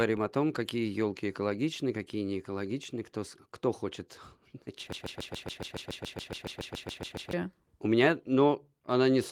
говорим о том, какие елки экологичны, какие не экологичны, кто, кто хочет начать. история. У меня, но она не